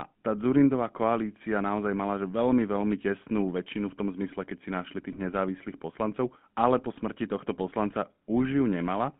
tá Zurindová koalícia naozaj mala že veľmi, veľmi tesnú väčšinu v tom zmysle, keď si našli tých nezávislých poslancov, ale po smrti tohto poslanca už ju nemala